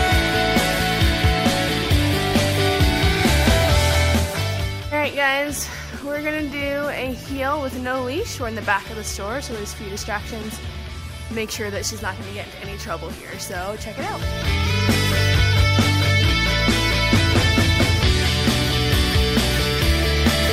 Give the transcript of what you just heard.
guys. We're gonna do a heel with no leash. We're in the back of the store, so there's few distractions. Make sure that she's not gonna get into any trouble here, so check it out.